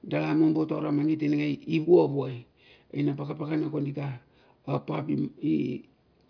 mombo tar a mangit ininge i vuavua i. Aii na paka pakana kondika, apap